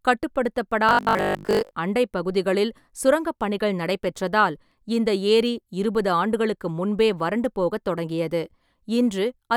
கட்டுப்படுத்தப்படாத அளவுக்கு அண்டை பகுதிகளில் சுரங்கப் பணிகள் நடைபெற்றதால், இந்த ஏரி இருபது ஆண்டுகளுக்கு முன்பே வறண்டு போகத் தொடங்கியது, இன்று